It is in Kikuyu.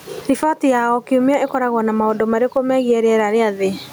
Riboti ya o kiumia ĩkoragwo na maũndũ marĩkũ megiĩ rĩera rĩa thĩ?